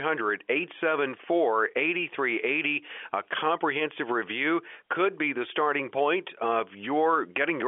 800 874 8380. A comprehensive review could be the starting point of your getting your